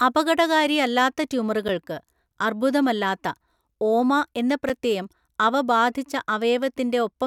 അപകടകാരിയല്ലാത്ത ട്യൂമറുകൾക്ക് (അർബുദമല്ലാത്ത) ഓമ എന്ന പ്രത്യയം അവ ബാധിച്ച അവയവത്തിന്റെ ഒപ്പം